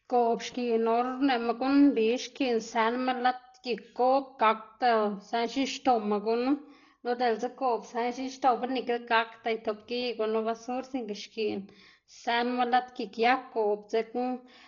goꞌb xkiꞌn or nëꞌma guꞌnn mbi, xkiꞌn sënma lad gik goꞌb gakda sën x̱inxtoma gunu lo diꞌltse goꞌb sën x̱inxtoma nikl gakda itopgiy gunu basur singa xkiꞌn sënmu lad gik yag goꞌb dzekna